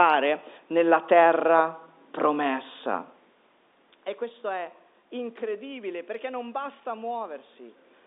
arrivare nella terra promessa. E questo è incredibile perché non basta muoversi,